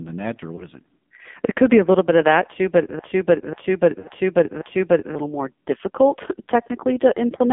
the net or what is it? It could be a little bit of that then little more difficult technically to implement.